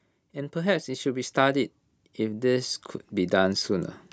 but perhaps IT should be studied if this could be done sooner